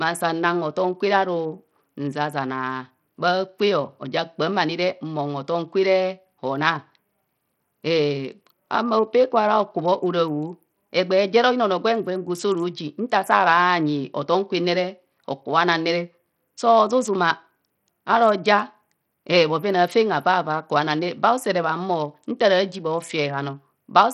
Ma saa nang hotom kwere aro man saa nzazana bha kwe o oja kpaam ma nire mbhom hotom kwere hoo naa hamaa hopee kwara okubho ora o egbee jere ayina onoo gwen gwen gwo soro ji nta saara nyi hotom kwen ne, okubho nang ne re soo zuzuma ara ja bhoven aaton havava kubha nang, baa usere bhahumo ntara ji bhoti eehan no ba